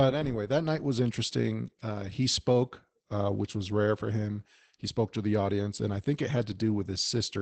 But anyway, that night was interesting. Uh, he spoke uh, which was rare for him. He spoke to the audience, and I think it had to do with his sister